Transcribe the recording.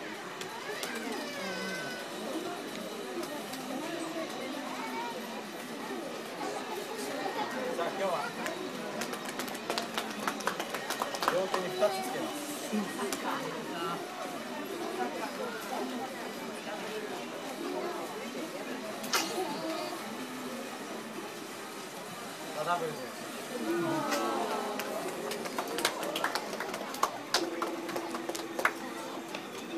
両手に2つつけます、ダブルです